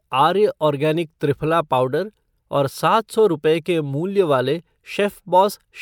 आर्य organic triphala powder और सात सौ रूपये के मूल्य वाले शेफ़बॉस